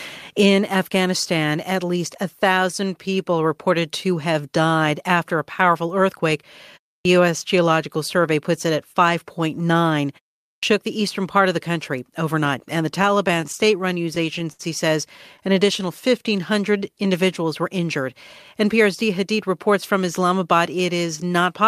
In Afghanistan, at least a thousand people reported to have died after a powerful earthquake the U.S. Geological Survey puts it at 5.9 shook the eastern part of the country overnight. And the Taliban state run news agency says an additional 1,500 individuals were injured. NPR's Dia Hadid reports from Islamabad it is not